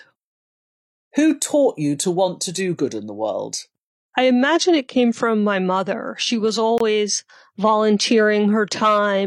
Who taught you to want to do good in the world? I imagine it came from my mother. She was always volunteering her time